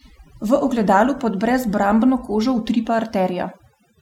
V ogledalu pod brezbrambno kožo utripa arterija.